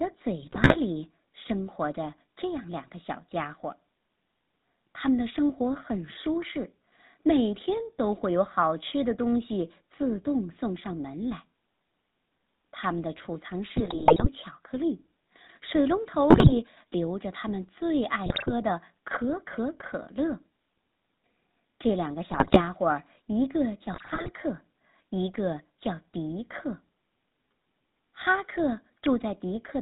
的嘴巴里生活着这样两个小家伙，他们的生活很舒适，每天都会有好吃的东西自动送上门来。他们的储藏室里有巧克力。水龙头里流着他们最爱喝的可口可乐。这两个小家伙，一个叫哈克，一个叫迪克。哈克住在迪克